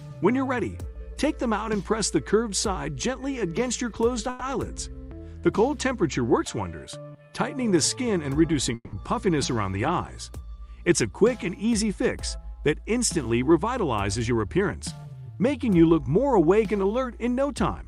When you're ready, Take them out and press the curved side gently against your closed eyelids. The cold temperature works wonders, tightening the skin and reducing puffiness around the eyes. It's a quick and easy fix that instantly revitalizes your appearance, making you look more awake and alert in no time.